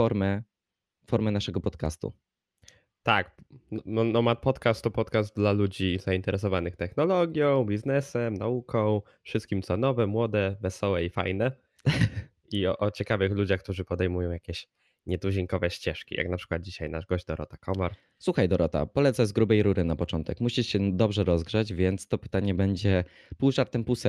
formę, formę naszego podcastu. Tak, Nomad no Podcast to podcast dla ludzi zainteresowanych technologią, biznesem, nauką, wszystkim co nowe, młode, wesołe i fajne. I o, o ciekawych ludziach, którzy podejmują jakieś nietuzinkowe ścieżki, jak na przykład dzisiaj nasz gość Dorota Komar. Słuchaj Dorota, polecę z grubej rury na początek. Musisz się dobrze rozgrzać, więc to pytanie będzie pół żartem, pół